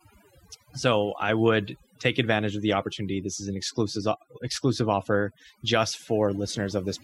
so I would take advantage of the opportunity. This is an exclusive exclusive offer just for listeners of this